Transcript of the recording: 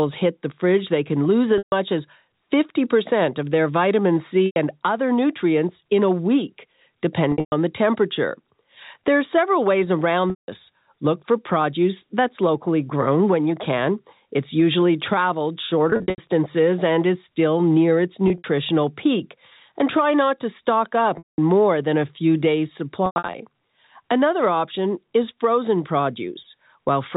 hit the fridge, they can lose as much as 50% of their vitamin C and other nutrients in a week, depending on the temperature. There are several ways around this. Look for produce that's locally grown when you can. It's usually traveled shorter distances and is still near its nutritional peak. And try not to stock up more than a few days' supply. Another option is frozen produce. While